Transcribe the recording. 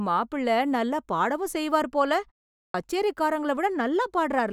மாப்பிள்ளை நல்லா பாடவும் செய்வார் போல. கச்சேரிகாரங்கள விட நல்லா பாடுறார்ல.